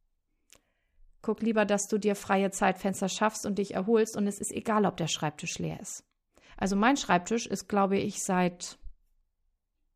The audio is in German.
guck lieber, dass du dir freie Zeitfenster schaffst und dich erholst. Und es ist egal, ob der Schreibtisch leer ist. Also mein Schreibtisch ist, glaube ich, seit